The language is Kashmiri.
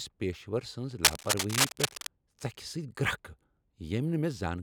پیشور سٕنٛز لاپروٲہی پیٹھ ژکھِ سۭتۍ گرٛکھ ییٚمہ نہٕ مےٚ